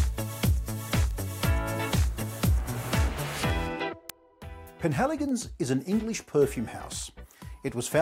Penhaligon's is an English perfume house. It was founded